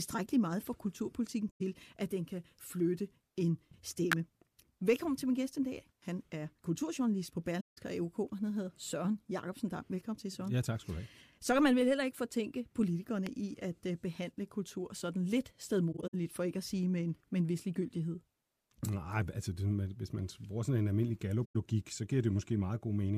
tilstrækkeligt meget for kulturpolitikken til, at den kan flytte en stemme. Velkommen til min gæst i dag. Han er kulturjournalist på Berlingske og EUK. Han hedder Søren Jacobsen Dam. Velkommen til, Søren. Ja, tak skal du have. Så kan man vel heller ikke fortænke politikerne i at øh, behandle kultur sådan lidt stedmoderligt, for ikke at sige med en, med en vis ligegyldighed. Nej, altså det, hvis man bruger sådan en almindelig Gallup-logik, så giver det måske meget god mening.